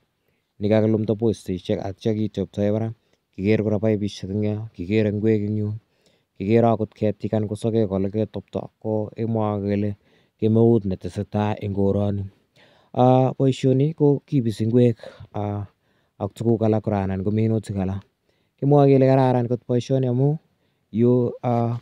ne kakilumda postishek atia kiteptae parak. Kikere kora paipishek eng' yo, kikere ngwek eng' yu, kikere agot ketik anan ko saket ole ketokta kemwae kele kemeut ne tese tai eng' korani. Poishoni kipisi ngwek ak tuguk alak kora anan ko minutik alak. Kimwae kele kararan poishoni amun yu